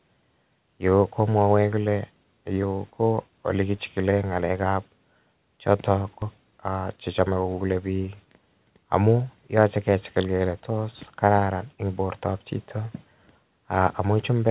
Yu komwawech kole yu ko ole kichikile ng'alek ap chotok ko che chame kokule piik amu yache kechikil kele tos kararan eng' porto ap chito? Amu chumbek